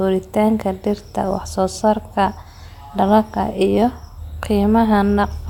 koritaanka dhirta, wax-soo-saarka dalagga, iyo qiimaha